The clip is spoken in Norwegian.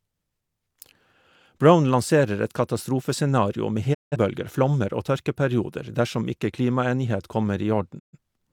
Brown lanserer et katastrofe-scenario med hetebølger, flommer og tørkeperioder dersom ikke klimaenighet kommer i orden.